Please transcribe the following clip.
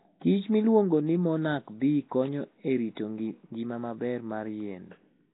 kich miluongo ni monarch bee konyo e rito ngima maber mar yien.